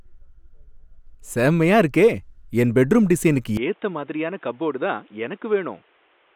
செமயா இருக்கே! என் பெட்ரூம் டிசைனுக்கு ஏத்த மாதிரியான கப்போர்டு தான் எனக்கு வேணும்.